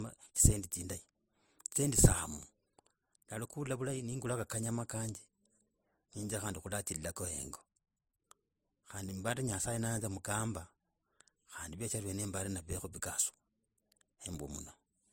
zisendi zindayi, zisendi some, ndali guula bulahi nengulako kanyama kanje nendzya kandi kulaachilako hengo khandi mbara nyasaye na ayanza mugambe khandi biashara vyenevyo mbara avieko vukasi. Embu muno.